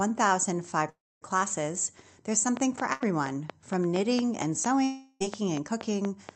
1,500 classes, there's something for everyone from knitting and sewing baking and cooking,